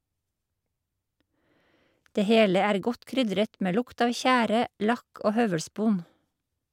Det hele er godt krydret med lukt av tjære, lakk og høvelspon.